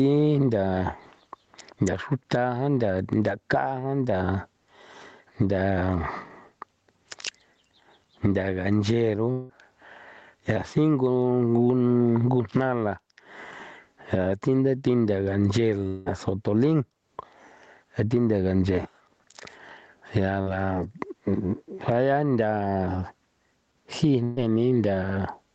thi ntha nthaxruthja ntha nthaka jan ntha ntha ntha ganyero ya singu ngu ngujna la ya thi ndathi ntha ganche sotolin ya thi ntha ganche ya la juaya ntha ji jne ni ntha